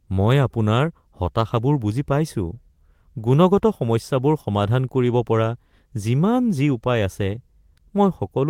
মই আপোনাৰ হতাশাবোৰ বুজি পাইছোঁ, গুণগত সমস্যাবোৰ সমাধান কৰিব পৰা যিমান যি উপায় আছে মই সকলো